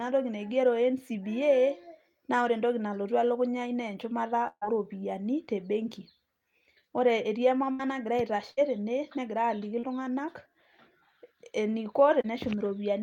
toki naigero NCBA naa ore entoki nalotu elukunya ai naa enchumata oo ropiyiani tembenki. Etii emama nagira aitashe negira aliki iltunganak eneiko teneshum irropiyiiani